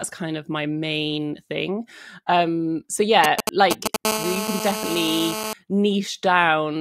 that's kind of my main thing um so yeah like you can definitely niche down